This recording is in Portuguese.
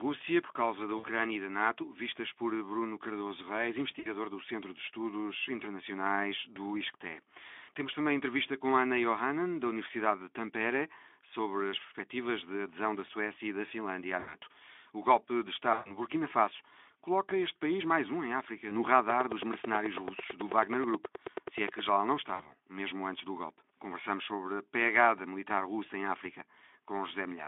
Rússia por causa da Ucrânia e da NATO, vistas por Bruno Cardoso Reis, investigador do Centro de Estudos Internacionais do ISCTE. Temos também entrevista com Ana Johanan, da Universidade de Tampere, sobre as perspectivas de adesão da Suécia e da Finlândia à NATO. O golpe de Estado Burkina Faso coloca este país, mais um em África, radar dos mercenários russos do Wagner Group, se é que já lá não estavam, mesmo antes do golpe. Conversamos sobre a pegada militar russa em África com José Milhazes.